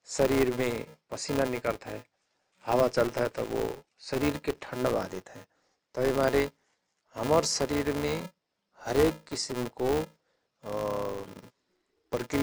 शरीरमे पसिना निकर्त हय हावा चल्तहयत बो शरीरके ठण्डबायदेतहय । तहिमारे हमर शरीरमे हरेक किसिमको प्रकृया